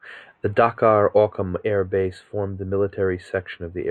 The Dakar-Ouakam Air Base formed the military section of the